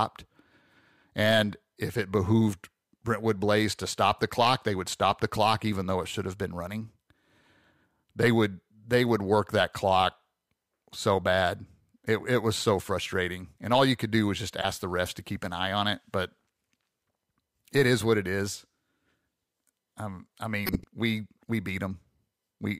And if it behooved Brentwood Blaze to stop the clock, they would stop the clock even though it should have been running. They would they would work that clock so bad. It it was so frustrating. And all you could do was just ask the refs to keep an eye on it, but it is what it is. Um, I mean, we we beat them. We